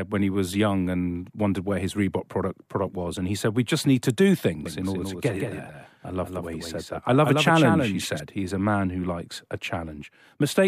when he was young and wondered where his Reebok product, product was. And he said, We just need to do things in order to get it there. I love the way he said that. I love a challenge, he said. He's a man who likes a challenge. Mistakes